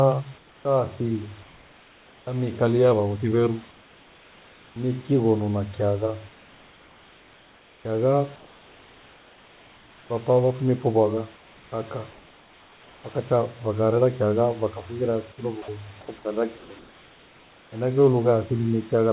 asili za miikalie ya vaghossi veru ni kighonu na kyagha. Kyagha, papa vafumie phovywagha kaka wakacha wakarera kyagha fakafughira thikundo vowou fofukana kighonu. Henaicho lugha lugha asili ni kyagha